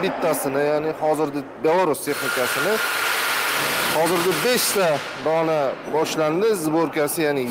bittasini ya'ni hozirda belarus texnikasini hozirda beshta dona boshlandi сборкасы ya'ni